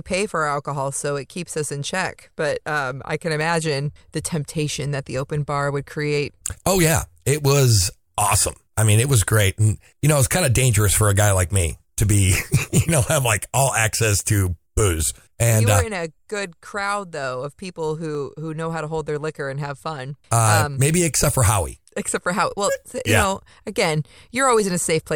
pay for alcohol, so it keeps us in check. But um, I can imagine the temptation that the open bar would create. Oh yeah, it was awesome. I mean, it was great. And, you know, it's kind of dangerous for a guy like me to be, you know, have like all access to booze. And you were uh, in a good crowd though of people who who know how to hold their liquor and have fun. Uh, um, maybe except for Howie. Except for Howie. Well, th- yeah. you know, again, you're always in a safe